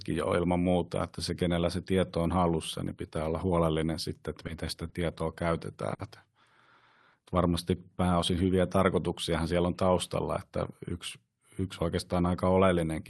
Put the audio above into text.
jo ilman muuta, että se kenellä se tieto on hallussa, niin pitää olla huolellinen sitten, että miten sitä tietoa käytetään. Että varmasti pääosin hyviä tarkoituksiahan siellä on taustalla, että yksi yksi oikeastaan aika oleellinenkin